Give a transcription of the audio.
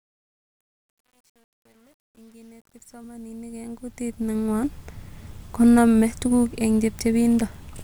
Iporu chigilishet kole inginet kipsomaninik en kutit nenywan konome tuguk en chepchepindo